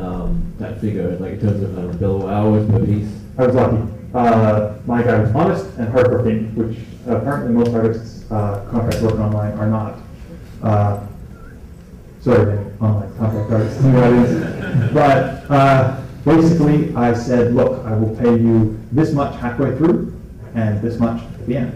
um, that figure, like in terms of um, billable hours per piece? I was lucky. Uh, my guy was honest and hardworking, which apparently most artists contract work online are not. Uh, sorry, online contact artists in the audience. But uh, basically, I said, look, I will pay you this much halfway through and this much at the end.